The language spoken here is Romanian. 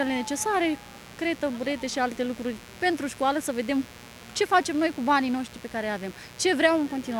necesare, cretă, burete și alte lucruri pentru școală, să vedem ce facem noi cu banii noștri pe care avem. Ce vreau în continuare?